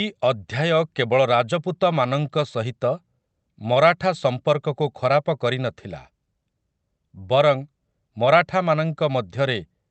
ଅଧ୍ୟାୟ କେବଳ ରାଜପୁତମାନଙ୍କ ସହିତ ମରାଠା ସମ୍ପର୍କକୁ ଖରାପ କରିନଥିଲା, ବରଂ ମରାଠାମାନଙ୍କ ମଧ୍ୟରେ